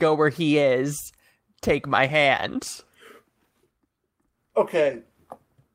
go where he is. Take my hand. Okay,